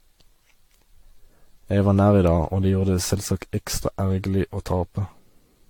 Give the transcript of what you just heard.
Jeg var nær i dag, og det gjorde det selvsagt ekstra ergerlig å tape.